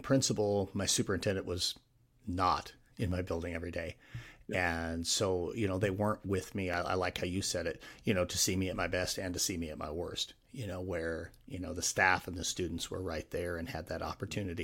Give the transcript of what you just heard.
principal, my superintendent was not in my building every day. And so, you know, they weren't with me. I, I, like how you said it, you know, to see me at my best and to see me at my worst, you know, where, you know, the staff and the students were right there and had that opportunity